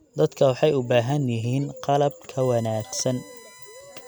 Dadku waxay u baahan yihiin qalab ka wanaagsan.